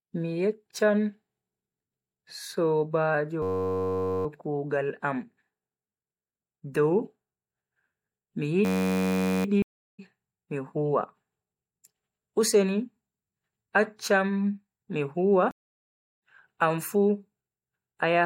Miyeccham sobajo kugal am dow mi yidi mi huwa useni accham mi huwa. anfu a yaha